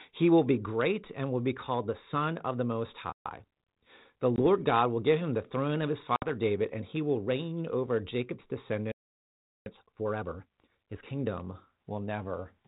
He will be great and will be called the Son of the Most High." The Lord God will give him the throne of his father David, and he will reign over Jacob's descendants forever. His kingdom will never